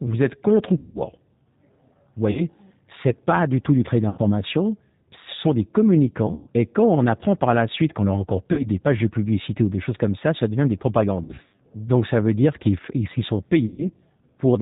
vous êtes contre ou pour. Vous voyez C'est pas du tout du travail d'information, ce sont des communicants. Et quand on apprend par la suite qu'on leur a encore payé des pages de publicité ou des choses comme ça, ça devient des propagandistes. Donc ça veut dire qu'ils sont payés pour de